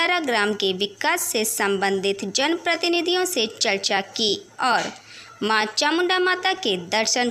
ग्राम के विकास से संबंधित जनप्रतिनिधियों से चर्चा की और माँ चामुंडा माता के दर्शन